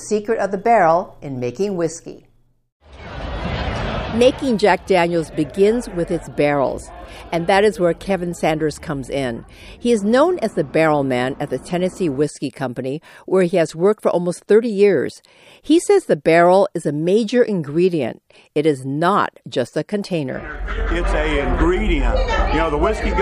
secret of the barrel in making whiskey. Making Jack Daniels begins with its barrels, and that is where Kevin Sanders comes in. He is known as the barrel man at the Tennessee Whiskey Company, where he has worked for almost 30 years. He says the barrel is a major ingredient. It is not just a container. It's a ingredient. You know, the whiskey